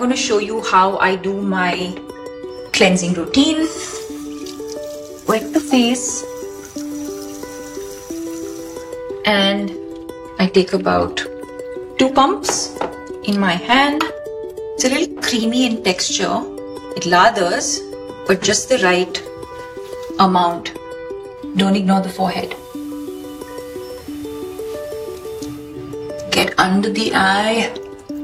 going to show you how I do my cleansing routine. Wet the face and I take about two pumps in my hand. It's a little creamy in texture it lathers, but just the right amount. Don't ignore the forehead. Get under the eye.